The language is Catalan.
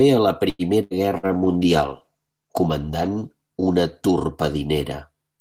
a la Primera Guerra Mundial, comandant una torpedinera.